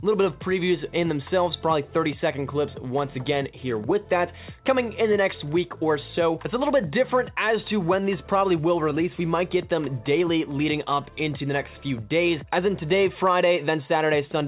little bit of previews in themselves, probably 30 second clips once again here with that, coming in the next week or so. It's a little bit different as to when these probably will release. We might get them daily leading up into the next few days, as in today, Friday, then Saturday, Sunday,